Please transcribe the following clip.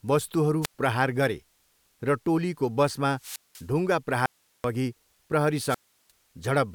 वस्तुहरू प्रहार गरे र टोलीको बसमा ढुङ्गा प्रहार गर्नुअघि प्रहरीसँग झडप